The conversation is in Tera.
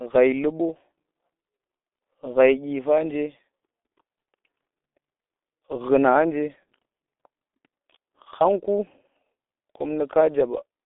ghai lubo ghai dyipa nje ghuna nje khangku kom nu ka njebe